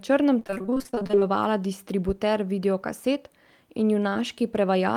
črnem trgu sta delovala distributer videokaset in junaški prevajalec,